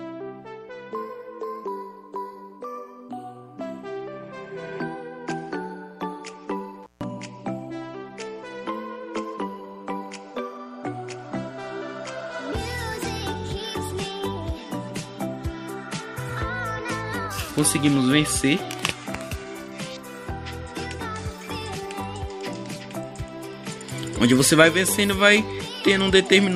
conseguimos vencer. Onde você vai vencendo vai tendo um determinado